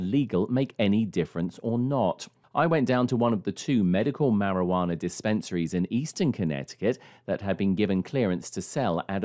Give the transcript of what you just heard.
legal make any difference or not? I went down to one of the two medical marijuana dispensaries in eastern Connecticut that have been given clearance to sell adult